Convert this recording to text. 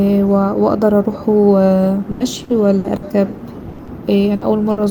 واقدر اروحه مشي ولا اركب؟ انا اول مرة